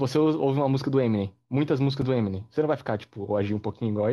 você ou- ouve uma música do Eminem, muitas músicas do Eminem. Você não vai ficar, tipo, ou agir um pouquinho igual a